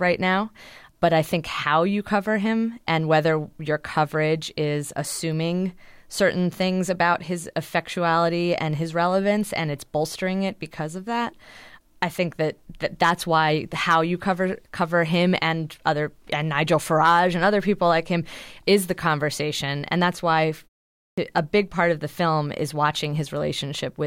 right now. But I think how you cover him and whether your coverage is assuming certain things about his effectuality and his relevance and it's bolstering it because of that I think that, that that's why how you cover cover him and other and Nigel Farage and other people like him is the conversation, and that's why to, a big part of the film is watching his relationship